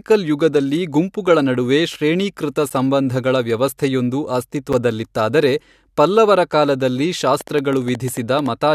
ಯುಗದಲ್ಲಿ ಗುಂಪುಗಳ ನಡುವೆ ಶ್ರೇಣೀಕೃತ ಸಂಬಂಧಗಳ ವ್ಯವಸ್ಥೆಯೊಂದು ಅಸ್ತಿತ್ವದಲ್ಲಿತ್ತಾದರೆ, ಪಲ್ಲವರ ಕಾಲದಲ್ಲಿ ಶಾಸ್ತ್ರಗಳು ವಿಧಿಸಿದ